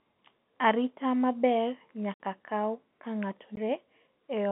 Arita maber nyaka kaw ka ng'ato nitiere e